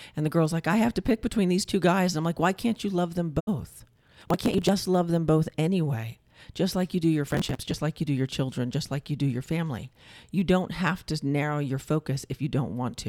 and the girl's like i have to pick between these two guys and i'm like why can't you love them both why can't you just love them both anyway just like you do your friendships just like you do your children just like you do your family you don't have to narrow your focus if you don't want